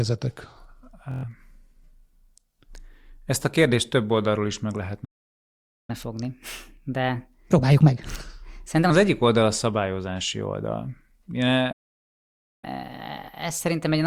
kezetek? Ezt a kérdést több oldalról is meg lehetne fogni, de... Próbáljuk meg. Szerintem az egyik oldal a szabályozási oldal. E, e, ez szerintem egy